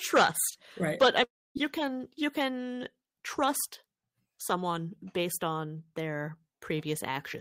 trust. Right. But I you can you can trust someone based on their previous actions.